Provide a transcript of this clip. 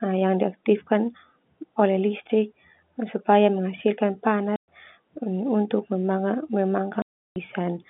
yang diaktifkan oleh listrik, supaya menghasilkan panas untuk memanggang- memamngang irisan